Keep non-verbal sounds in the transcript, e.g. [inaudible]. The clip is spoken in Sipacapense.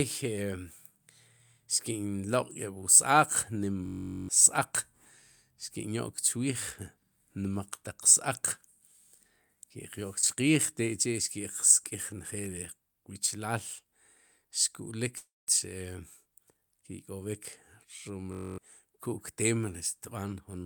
e [hesitation] xki'nloq'k'eeb'ws aaq nima s-aaq xkin yo'k chwiij nmaq taq s. aaq xki'q yo'k chqiij tek'chi' xki'q sk'ij njeel ri qichilaal xku'lik rech e [hesitation] ki'k'ob'ik rum ku'kteem rech xtb'aan jun